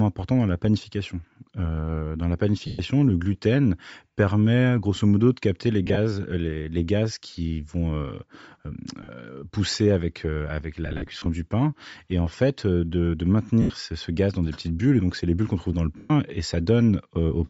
important dans la panification. Euh, dans la panification, le gluten permet grosso modo de capter les gaz, les, gaz qui vont euh, euh, pousser avec, avec la, cuisson du pain et en fait de, de maintenir ce, gaz dans des petites bulles. donc, c'est les bulles qu'on trouve dans le pain et ça donne au